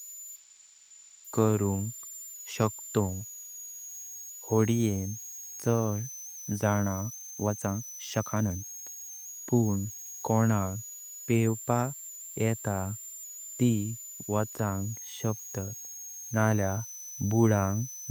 कारुं शकतोव। होद्यान छड जना वाचंग शकनां। पण कोनाक पेवपाक येता तित वाचंग शकतात नाल्या बुडलां